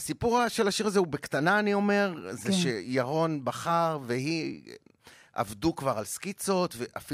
והסיפור של השיר הזה הוא בקטנה, אני אומר, זה שירון בחר, והיא עבדו כבר על סקיצות, ואפילו